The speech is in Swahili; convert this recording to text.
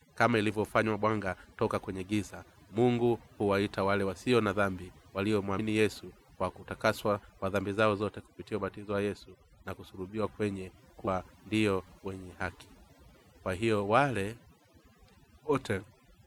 kama ilivyofanywa bwanga toka kwenye giza mungu huwaita wale wasio na dhambi waliomwamini yesu kwa kutakaswa kwa dhambi zao zote kupitia ubatizo wa yesu na kusurubiwa kwenye kuwa ndiyo wenye haki kwa hiyo wale wote